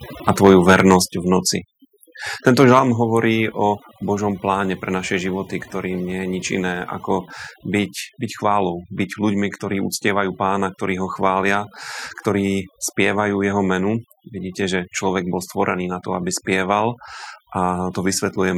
a tvoju vernosť v noci. Tento žalm hovorí o Božom pláne pre naše životy, ktorým nie je nič iné ako byť, byť chválou, byť ľuďmi, ktorí uctievajú pána, ktorí ho chvália, ktorí spievajú jeho menu. Vidíte, že človek bol stvorený na to, aby spieval a to vysvetľuje